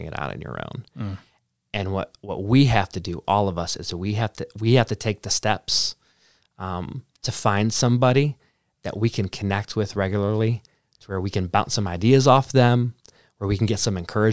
it out on your own. Mm. And what what we have to do, all of us, is we have to we have to take the steps um, to find somebody that we can connect with regularly, to where we can bounce some ideas off them, where we can get some encouragement,